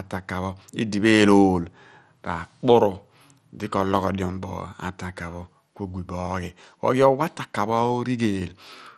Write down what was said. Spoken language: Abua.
ataka pho idipho ehlool r'akpuru di kologhodiom bo ataka pho ku ogbi bo oghi ku oghi owa ataka pho origheel,